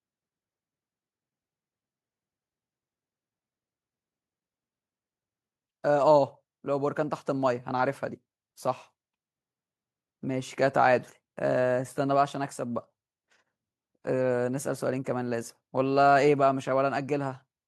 اه آه، لو بركان تحت المية انا عارفها دي صح ماشي كده تعادل أه... استنى بقى عشان اكسب بقى أه... نسأل سؤالين كمان لازم ولا ايه بقى مش ولا نأجلها